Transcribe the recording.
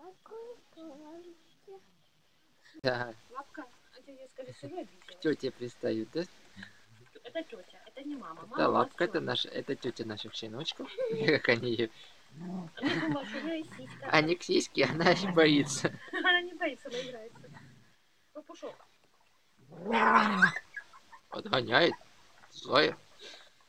Да. Лапка, это детская К тете пристают, да? Это тетя, это не мама. мама да, лапка, это, наша, это тетя наших щеночков, как они ее Думала, сиська, она к сиське, она боится. Она не боится, она играется пушок. Подгоняет. Зоя.